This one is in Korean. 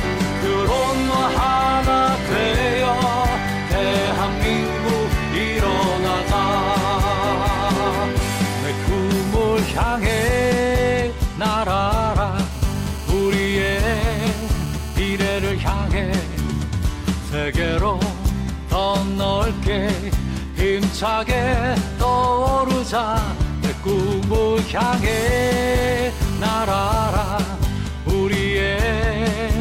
향해 날아라 우리의 미래를 향해 세계로 더 넓게 힘차게 떠오르자 내 꿈을 향해 날아라 우리의